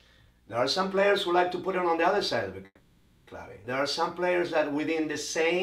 There are some players who like to put it on the other side of the clave. there are some players that within the same